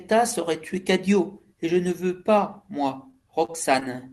aurait tué Cadio, et je ne veux pas, moi ! ROXANE.